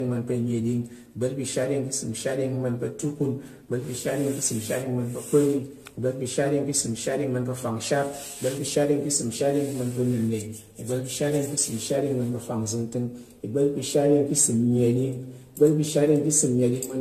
ama̱n pa̱ neɗing, ìgba̱l pa̱ shatɗing ká̱ ìsəm shatɗing ama̱n pa̱ tukun, ìgba̱l pa̱ shatɗing ká̱ ìsəm shatɗing ama̱n pa̱ kpa̱ɗing, ìgba̱l pa̱ shatɗing ká̱ ìsəm shatɗing ama̱n pa̱ fanshat, ìgba̱l pa̱ shatɗing ká̱ ìsəm shatɗing ama̱n pa̱ nenne, ìgba̱l pa̱ shatɗing ká̱ ìsəm shatɗing ama̱n pa̱ fanfzəngtəng, ìgba̱l pa̱ shatɗing ká̱ ìsəm nnəɗing, ìgba̱l pa̱ shatɗing ká̱ ìsəm nnəɗing